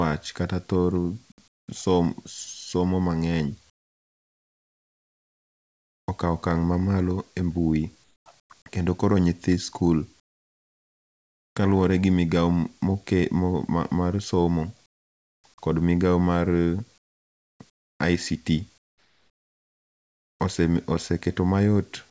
wach kata thor somo somo mange'ny akawo okang' mamalo e mbui kendo koro nyithi skul kaluore gi migao mar somo kod migao mar ICT okseketo mayot